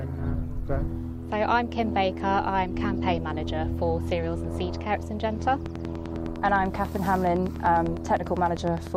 then uh, go? So I'm Kim Baker. I'm campaign manager for cereals and seed care at Syngenta. And I'm Kathryn Hamlen, um, technical manager